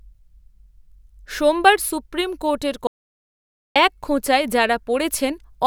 সোমবার সুপ্রিম কোর্টের এক খোঁচায় যাঁরা পড়েছেন